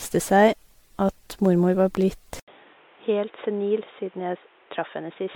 viste det seg at mormor var blitt helt senil siden jeg s traff henne sist.